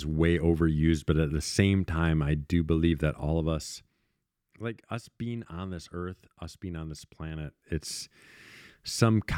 way overused, but at the same time I do believe that all of us like us being on this earth, us being on this planet, it's some